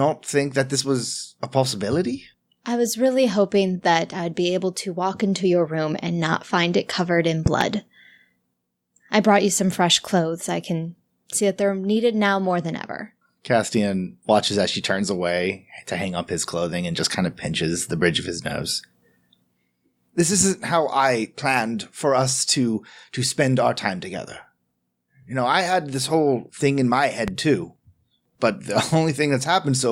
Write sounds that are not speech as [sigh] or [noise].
not think that this was a possibility? I was really hoping that I'd be able to walk into your room and not find it covered in blood. I brought you some fresh clothes. I can see that they're needed now more than ever. Castian watches as she turns away to hang up his clothing and just kind of pinches the bridge of his nose. This isn't how I planned for us to to spend our time together. You know, I had this whole thing in my head too. But the [laughs] only thing that's happened so